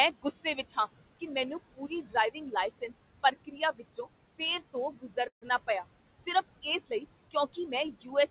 ਗੁੱਸੇ ਵਿੱਚ ਹਾਂ ਕੀ ਮੈਨੂੰ ਪੂਰੀ ਡਰਾਈਵਿੰਗ ਲਾਈਸੈਂਸ ਪ੍ਰਕਿਰਿਆ ਵਿੱਚੋਂ ਫਿਰ ਤੋਂ ਗੁਜ਼ਰਨਾ ਪਿਆ ਸਿਰਫ਼ ਇਸ ਲਈ ਕਿਉਂਕਿ ਮੈਂ ਯੂਐੱਸ ਚੱਲਾ